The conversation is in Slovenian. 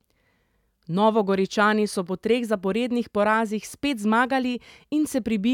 Novogoričani so po treh zaporednih porazih spet zmagali in se prebili